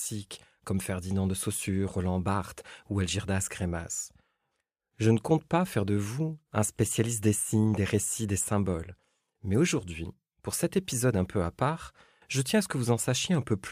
classiques comme Ferdinand de Saussure, Roland Barthes ou Algirdas Crémas. Je ne compte pas faire de vous un spécialiste des signes, des récits, des symboles. Mais aujourd'hui, pour cet épisode un peu à part, je tiens à ce que vous en sachiez un peu plus